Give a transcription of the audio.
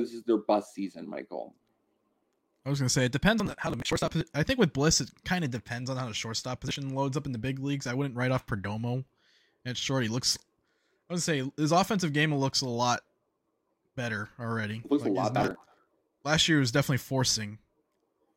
this is their bust season, Michael? I was gonna say it depends on the how the shortstop. I think with Bliss, it kind of depends on how the shortstop position loads up in the big leagues. I wouldn't write off Perdomo at short. He looks. I would say his offensive game looks a lot better already. Looks like a lot better. Not, last year was definitely forcing